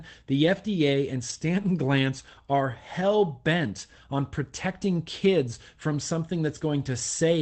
the FDA and Stanton Glantz are hell bent on protecting kids from something that's going to save